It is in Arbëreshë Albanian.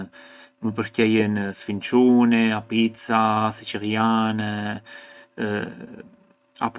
më përqejën sfinçuni, a pizza siçilljane, a